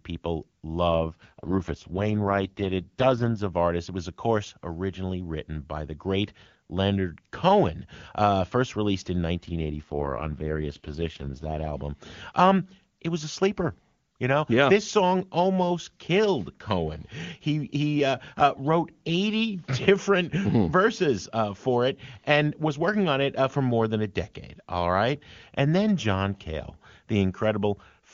people love. Rufus Wainwright did it, dozens of artists. It was, of course, originally written by the great Leonard Cohen, uh, first released in 1984 on various positions, that album. Um, it was a sleeper. You know, yeah. this song almost killed Cohen. He he uh, uh, wrote eighty different hmm. verses uh, for it and was working on it uh, for more than a decade. All right, and then John Cale, the incredible